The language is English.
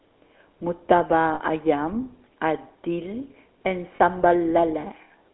murtabak ayam idly and Sambal Lala